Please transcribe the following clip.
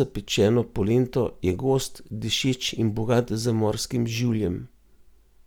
pečeno polento, je gost, dišeč in bogat z morskim življem.